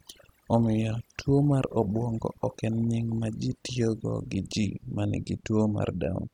Omiyo, tuwo mar obwongo ok en nying’ ma ji tiyogo gi ji ma nigi tuwo mar Down.